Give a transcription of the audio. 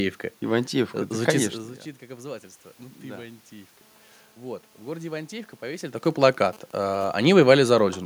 Ивантеевка. Звучит, конечно, звучит как обзывательство. Ну ты да. Ивантеевка. Вот. В городе Ивантеевка повесили такой плакат. А, они воевали за родину.